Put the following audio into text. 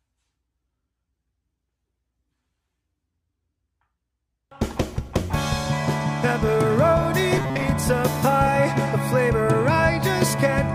pepperoni pizza pie, a flavor I just can't